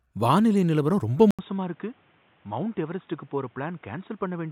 வானிலை நிலவரம் ரொம்ப மோசமா இருக்கு, மவுண்ட் எவரெஸ்டுக்கு போற பிளான கேன்சல் பண்ண வேண்டி